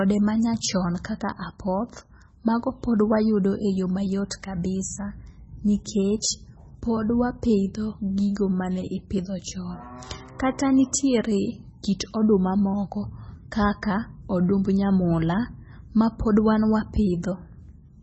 manyachon kaka apoth mago pod wayudo e yo mayot kabisa nikech pod wapidho gigo ma ne ipidho chon. Kata nitiere kit oduma moko kaka odumb nyamula mapod wan wapidho.